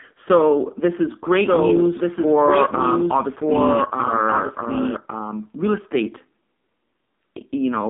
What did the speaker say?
so this is great news for um, obviously our, our um, real estate, you know,